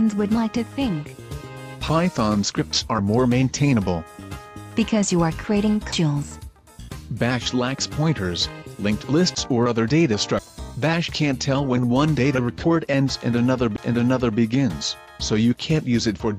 would like to think. Python scripts are more maintainable. Because you are creating code modules. Bash lacks pointers, linked lists or other data structures. Bash can't tell when one data record ends and another begins, so you can't use it for